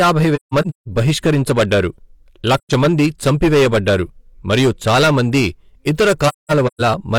యాభై వేల మంది బహిష్కరించబడ్డారు, లక్ష మంది చంపివేయబడ్డారు మరియు చాలా మంది ఇతర కారణాల వల్ల